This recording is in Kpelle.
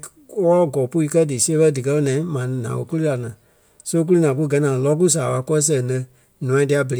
kɛ- wɔ́lɔ kɔpui kɛ dí siɣe bɛ dikɛ lí naa ma naa ɓé kú lí la naa. So li naa kú gɛ́ naa a lɔ́ku saaɓa kúwɔ sɛŋ lɛ́ nûa dia berei